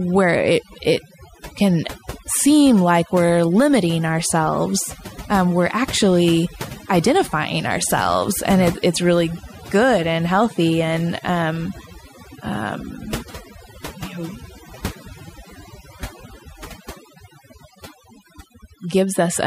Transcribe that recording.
where it it can seem like we're limiting ourselves, um, we're actually identifying ourselves, and it, it's really good and healthy and um um you know gives us